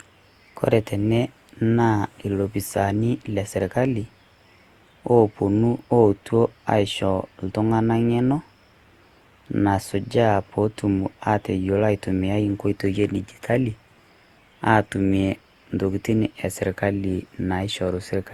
koree teene naa ilopisani lesirkali oetuoo aishoo iltunganak eng'eno nasuja petum atayiolo aitumiaa inkoitoi edigitali atumiee ntokiting esirkali naishoru sirkali